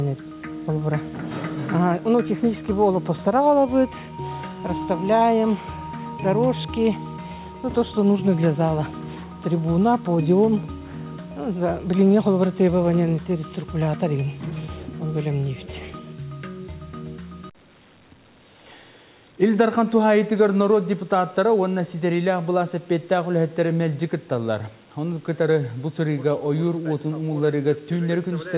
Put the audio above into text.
еді ол бұра Ага, ну, технически волу постарала быть. Расставляем дорожки. Ну, то, что нужно для зала. Трибуна, подиум. Ну, да, блин, не было требования на циркулятор. Он был нефть. Илдархан Тухайтыгар народ депутаттары онна ситерилях бұласы петтағыл әттері мәлдікіт Оның кытары бұл ойур ойыр отын ұмылларыға түйінлері күністері